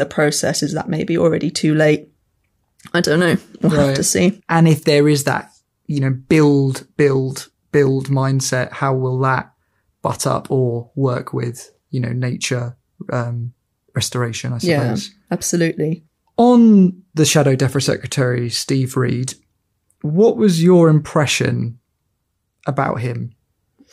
the process, is that maybe already too late? I don't know. We'll right. have to see. And if there is that you know build build build mindset how will that butt up or work with you know nature um, restoration i suppose yeah absolutely on the shadow defra secretary steve reed what was your impression about him